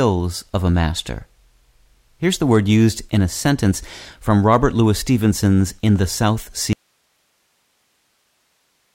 skills of a master. Here's the word used in a sentence from Robert Louis Stevenson's In the South Seas.